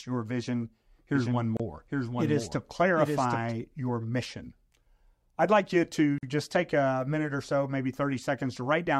your vision. Here's one more it is to clarify your mission. I'd like you to just take a minute or so, maybe 30 seconds, to write down